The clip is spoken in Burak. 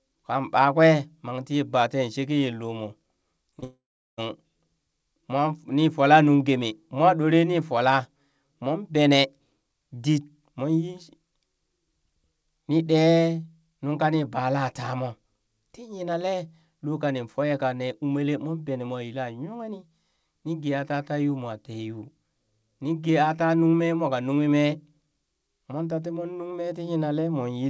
Kamm ɓakwee mang tiye ba tee sheke yen lomo nii mwa nii folan nungeeme, moa ɗoree ni fola, mon benedit, mon yin shi nii ɗee nung kani balatamoo tii yinale lul kani foya ka nee umelee mom benee moo yila yonghe ni, niin gee aa tata yuu mwa tee yuu, nii gee aa ta nuŋ mee, moo ka nunghi mee mon taa tii mon nuŋ mee tii yinalee mon